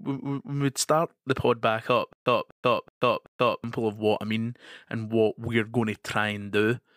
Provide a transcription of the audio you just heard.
We, we would start the pod back up. example of what I mean and what we're going to try and do